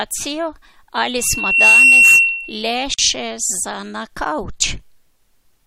ali smo danes le še za na kavč?